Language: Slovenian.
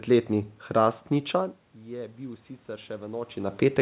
Hrastničan je bil sicer še v noči na petek